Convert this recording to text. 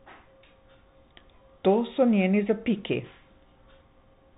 To so njeni zapiki.